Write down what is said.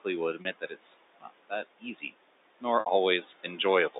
will admit that it's not that easy, nor always enjoyable.